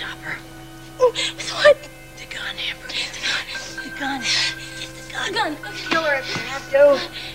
her. Oh, with what? The gun, Amber. Get the gun. The gun. Get the gun. The gun. Okay. Kill her if you have to.